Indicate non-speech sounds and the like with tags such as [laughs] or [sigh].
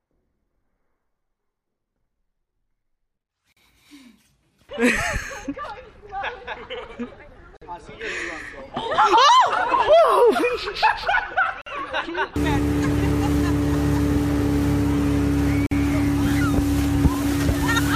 oh! [laughs] [laughs]